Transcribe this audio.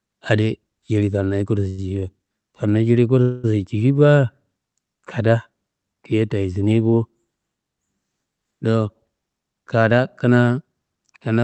adi jili kannayiye gursiyi cife. Kanna jili gursiyi cifi ba, kada tiye tayisiinei bo, do kada kanaa